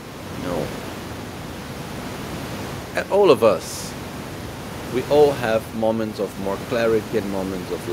you know, all of us, we all have moments of more clarity and moments of